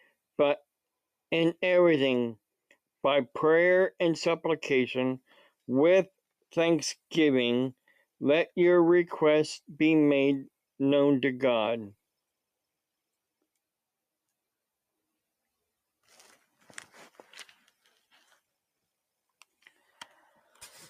but in everything by prayer and supplication with thanksgiving let your request be made known to God.